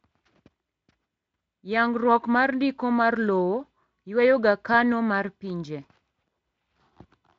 yangruok mar ndiko mar lowo ywayoga kano mar pinje